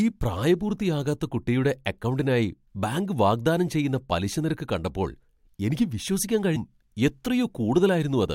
പ്രായപൂർത്തിയാകാത്ത കുട്ടിയുടെ അക്കൗണ്ടിനായി ബാങ്ക് വാഗ്ദാനം ചെയ്യുന്ന പലിശ നിരക്ക് കണ്ടപ്പോൾ എനിക്ക് വിശ്വസിക്കാൻ കഴിഞ്ഞില്ല! എത്രയോ കൂടുതലായിരുന്നു അത്.